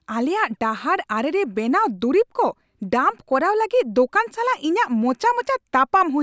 ᱟᱞᱮᱭᱟᱜ ᱰᱟᱦᱟᱨ ᱟᱲᱮᱨᱮ ᱵᱮᱱᱟᱣ ᱫᱩᱨᱤᱵ ᱠᱚ ᱰᱟᱢᱯ ᱠᱚᱨᱟᱣ ᱞᱟᱹᱜᱤᱫ ᱫᱳᱠᱟᱱ ᱥᱟᱞᱟᱜ ᱤᱧᱟᱹᱜ ᱢᱚᱪᱟ ᱢᱚᱪᱟ ᱛᱟᱯᱟᱢ ᱦᱩᱭ